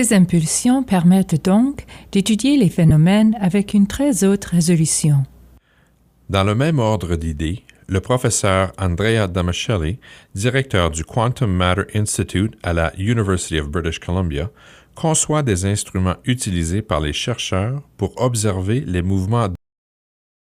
impulsions permettent donc d'étudier les phénomènes avec une très haute résolution. Dans le même ordre d'idées, le professeur Andrea Damascelli, directeur du Quantum Matter Institute à la University of British Columbia, conçoit des instruments utilisés par les chercheurs pour observer les mouvements d'un électron.